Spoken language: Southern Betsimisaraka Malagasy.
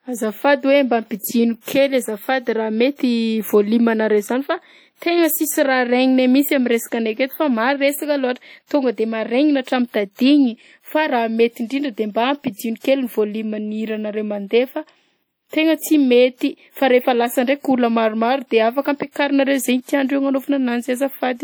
Azafady hoe mba ampidino kely azafady raha mety volumenareo zany fa tena sisy raha regninay mihisy am'resakanay aketo fa maresaka loatra, tonga de maregnina hatram'tadigny fa raha mety indrindra de mba ampidino kely volumen'ny hiranareo mandeha fa tegna tsy mety! Fa rehefa lasa ndraika olona maromaro de afaka ampiakarinareo zainy tiandreo agnanovana ananjy, azafady